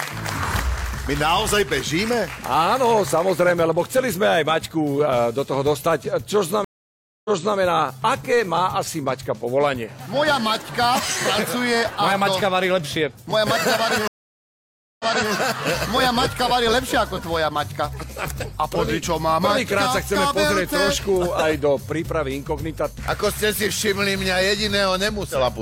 My naozaj bežíme? Áno, samozrejme, lebo chceli sme aj Maťku e, do toho dostať. Čo znamená, aké má asi Maťka povolanie? Moja Maťka pracuje ako... Moja Maťka varí lepšie. Moja Maťka varí, lepšie ako tvoja Maťka. A pozri, čo má Maťka. Prvýkrát sa chceme pozrieť trošku aj do prípravy inkognita. Ako ste si všimli, mňa jediného nemusela